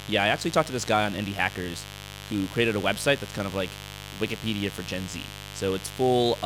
yeah, I actually talked to this guy on Indie Hackers who created a website that's kind of like Wikipedia for Gen Z. So it's full